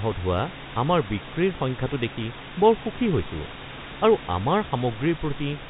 হোৱা আমাৰ বিক্ৰীৰ সংখ্যাটো দেখি বৰ সুখী হৈছো আৰু আমাৰ সামগ্ৰীৰ প্ৰতি